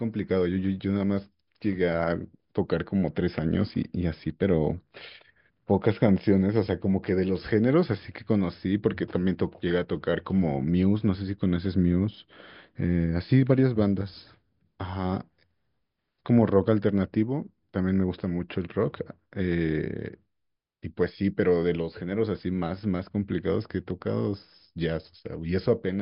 complicado, yo, yo, yo nada más llegué a tocar como tres años y, y así, pero pocas canciones, o sea, como que de los géneros, así que conocí, porque también to- llegué a tocar como Muse, no sé si conoces Muse, eh, así varias bandas. Ajá, como rock alternativo, también me gusta mucho el rock. eh, y pues sí, pero de los géneros así más, más complicados que he tocado es jazz, o sea, y eso apenas